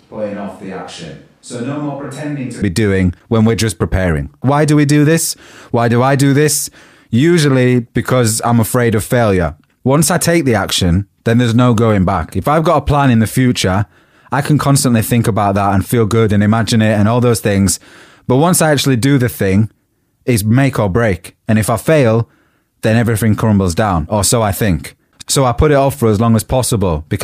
putting off the action. So no more pretending to be doing when we're just preparing. Why do we do this? Why do I do this? Usually because I'm afraid of failure. Once I take the action, then there's no going back. If I've got a plan in the future, I can constantly think about that and feel good and imagine it and all those things. But once I actually do the thing, it's make or break. And if I fail, then everything crumbles down, or so I think. So I put it off for as long as possible because